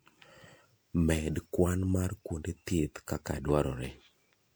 Med kwan mar kuonde thieth kaka dwarore.